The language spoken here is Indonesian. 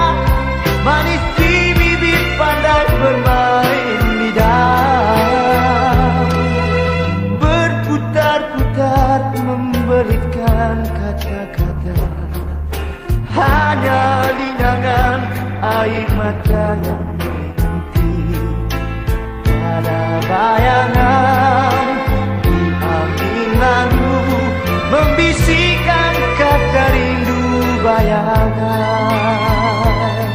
Manis di bibir pandai bermain bidang Berputar-putar memberikan kata-kata Hanya linangan air mata yang berhenti Pada bayangan di angin lalu Membisik layanan